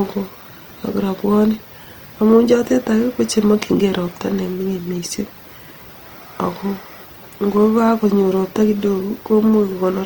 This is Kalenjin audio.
muhoko ak rwobwonik. Amune chotek alak kochemakchikinike ne mining mising , ako ngokanyor ropta kidogo komuch kokonor